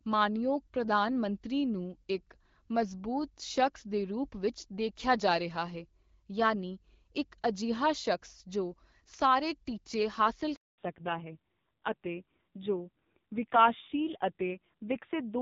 ਮਾਣਯੋਗ ਪ੍ਰਧਾਨ ਮੰਤਰੀ ਨੂੰ ਇੱਕ ਮਜ਼ਬੂਤ ਸ਼ਖਸ ਦੇ ਰੂਪ ਵਿੱਚ ਦੇਖਿਆ ਜਾ ਰਿਹਾ ਹੈ ਯਾਨਿ ਇੱਕ ਅਜਿਹਾ ਸ਼ਖਸ ਜੋ ਸਾਰੇ ਟੀਚੇ ਹਾਸਲ ਸਕਦਾ ਹੈ ਅਤੇ ਜੋ ਵਿਕਾਸਸ਼ੀਲ ਅਤੇ ਵਿਕਸਿਤ